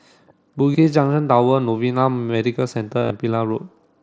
Bugis Junction Tower Novena Medical Centre and Pillai Road